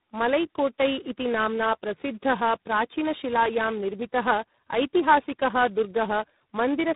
मलैकोट्टै इति नाम्ना प्रसिद्धः, प्राचीनशिलायां निर्मितः ऐतिहासिकः दुर्गः,